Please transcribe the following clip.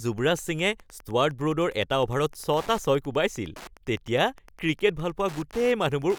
যুৱৰাজ সিঙে ষ্টুৱাৰ্ট ব্ৰ'ডৰ এটা অ'ভাৰত ছটা ছয় কোবাইছিল, তেতিয়া ক্ৰিকেট ভালপোৱা গোটেই মানুহবোৰ